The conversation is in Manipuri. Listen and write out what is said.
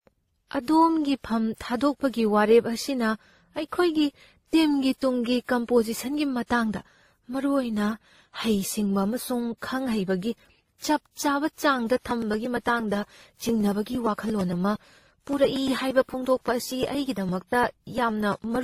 ꯑꯗꯣꯝꯒꯤ ꯐꯝ ꯊꯥꯗꯣꯛꯄꯒꯤ ꯋꯥꯔꯦꯞ ꯑꯁꯤꯅ ꯑꯩꯈꯣꯏꯒꯤ ꯇꯤꯝꯒꯤ ꯇꯨꯡꯒꯤ ꯀꯝꯄꯣꯖꯤꯁꯟꯒꯤ ꯃꯇꯥꯡꯗ, ꯃꯔꯨꯑꯣꯏꯅ ꯍꯩꯁꯤꯡꯕ ꯑꯃꯁꯨꯡ ꯈꯪ ꯍꯩꯕꯒꯤ ꯆꯞ ꯆꯥꯕ ꯆꯥꯡꯗ ꯊꯝꯕꯒꯤ ꯃꯇꯥꯡꯗ ꯆꯤꯡꯅꯕꯒꯤ ꯋꯥꯈꯜꯂꯣꯟ ꯑꯃ ꯄꯨꯔꯛꯏ ꯍꯥꯏꯕ ꯐꯣꯡꯗꯣꯛꯄ ꯑꯁꯤ ꯑꯩꯒꯤꯗꯃꯛꯇ ꯌꯥꯝꯅ ꯃꯔꯨ